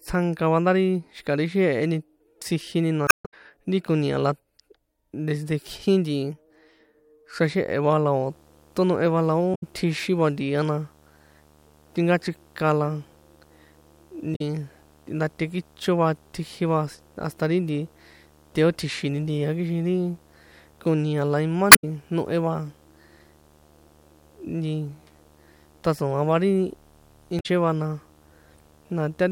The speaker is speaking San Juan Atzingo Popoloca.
Tsjánka va, ndarí xi̱ka ri ixi jeheni tsjiji ni na ri koni̱a̱ la desde kjin nti xraxehe̱ va la o̱ tonohe va, la ó tjixin va nti̱a na, tinkachrika la nti tꞌindate kicho va tjiji va, hasta ri nti ti ó tji̱xi̱ni nti̱a kixin ri koni̱a̱ la imá nohe va, nti tatsoan va ri ìnche va na, na ta